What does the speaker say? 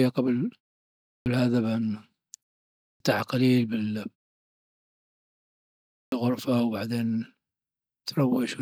قبل هذا نرتاح قليل بالغرفة وبعدين نتروَّش